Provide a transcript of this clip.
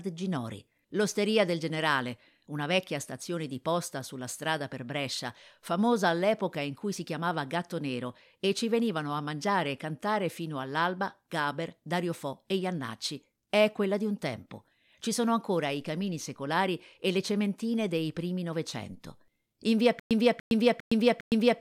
Ginori. L'osteria del generale, una vecchia stazione di posta sulla strada per Brescia, famosa all'epoca in cui si chiamava Gatto Nero, e ci venivano a mangiare e cantare fino all'alba Gaber, Dario Fo e Iannacci, è quella di un tempo. Ci sono ancora i camini secolari e le cementine dei primi Novecento. In via